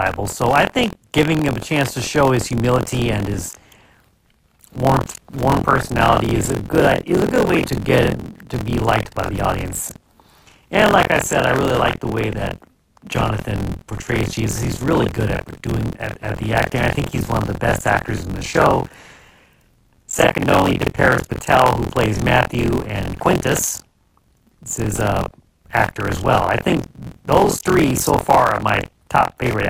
Bible. So I think giving him a chance to show his humility and his warm warm personality is a good is a good way to get him to be liked by the audience. And like I said, I really like the way that Jonathan portrays Jesus. He's really good at doing at, at the acting. I think he's one of the best actors in the show. Second only to Paras Patel, who plays Matthew and Quintus is a uh, actor as well. I think those three so far are my top favorite